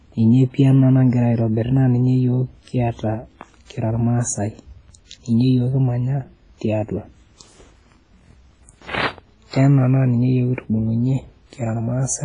ninye pi ena nagirai aitobir na ninye kiata kira irmaasai. Ninye yiok kimanya tiatua. Tena na ninye yiok kitubulunye kira irmaasai,